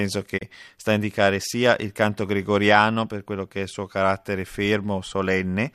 senso che sta a indicare sia il canto gregoriano per quello che è il suo carattere fermo, solenne,